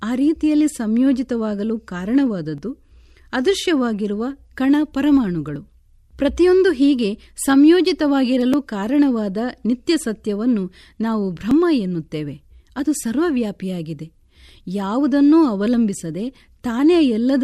ಆ ರೀತಿಯಲ್ಲಿ ಸಂಯೋಜಿತವಾಗಲು ಕಾರಣವಾದದ್ದು ಅದೃಶ್ಯವಾಗಿರುವ ಕಣ ಪರಮಾಣುಗಳು ಪ್ರತಿಯೊಂದು ಹೀಗೆ ಸಂಯೋಜಿತವಾಗಿರಲು ಕಾರಣವಾದ ನಿತ್ಯ ಸತ್ಯವನ್ನು ನಾವು ಬ್ರಹ್ಮ ಎನ್ನುತ್ತೇವೆ ಅದು ಸರ್ವವ್ಯಾಪಿಯಾಗಿದೆ ಯಾವುದನ್ನೂ ಅವಲಂಬಿಸದೆ ತಾನೇ ಎಲ್ಲದಕ್ಕೂ